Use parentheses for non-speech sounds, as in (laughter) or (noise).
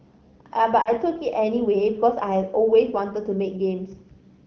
(unintelligible) but I took it anyway because I had always wanted to make games